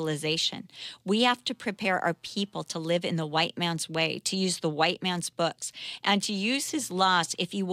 civilization. We have to prepare our people to live in the white man's way, to use the white man's books, and to use his laws if he